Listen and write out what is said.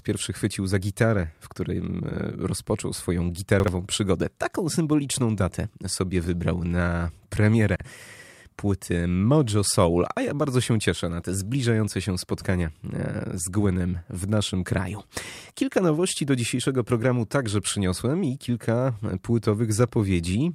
pierwszy chwycił za gitarę, w którym e, rozpoczął swoją gitarową przygodę. Taką symboliczną datę sobie wybrał na premierę płyty Mojo Soul, a ja bardzo się cieszę na te zbliżające się spotkania e, z Gwynem w naszym kraju. Kilka nowości do dzisiejszego programu także przyniosłem i kilka płytowych zapowiedzi.